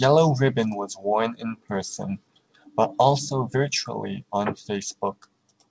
yellow ribbon was worn in person, but also virtually on Facebook.